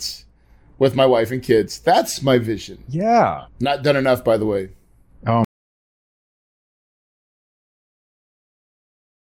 with my wife and kids. That's my vision. Yeah. Not done enough, by the way. Oh